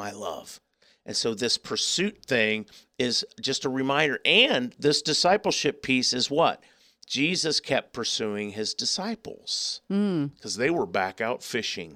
my love. And so this pursuit thing is just a reminder. And this discipleship piece is what? Jesus kept pursuing his disciples because hmm. mm. they were back out fishing,